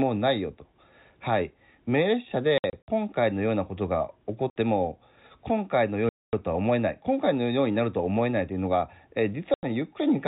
もないよと。はい。命令者で今回のようなことが起こっても、今回のよるとは思えない。今回のようになるとは思えないというのが、えー、実ね、ゆっくりに